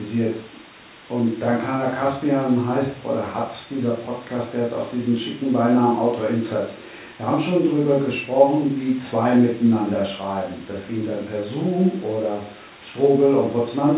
und dann kann er Caspian heißt oder hat dieser Podcast jetzt auch diesen schicken Beinamen Autor Insights. Wir haben schon drüber gesprochen, wie zwei miteinander schreiben. Das ging dann per Zoom oder Strobel und Poznanski.